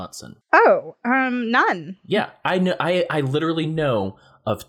Johnson? Oh, um, none. Yeah, I know. I I literally know of